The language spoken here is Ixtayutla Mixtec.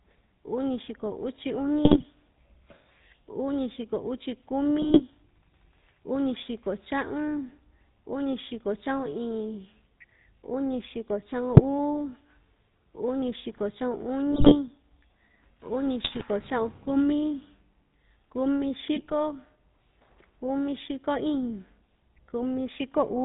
uñixiko uchi uñi, uñixiko uchi kumi, uñixiko cha'un, uñixiko cha'un iin, uñixiko cha'un uu, uñixiko cha'un uñi, uñixiko cha'un kumi, kumixiko, kumixiko iin, kumixiko